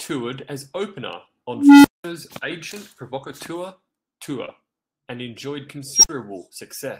toured as opener on Foreigner's "Agent Provocateur" Tour, and enjoyed considerable success.